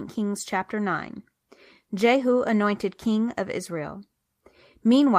Kings chapter 9. Jehu anointed king of Israel.